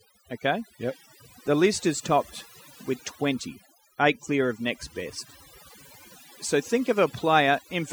Okay? Yep. The list is topped with 20, eight clear of next best. So think of a player. In